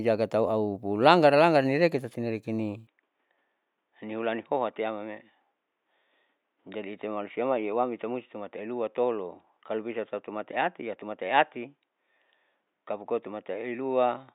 nijaga taau pulangar langar nireki tati rekeni nihulani poatiam mee jadi iteumalusiam maieuwam itamusti luma euatolo kalobisa emataiati emataiati kabakoa tumata ielun lua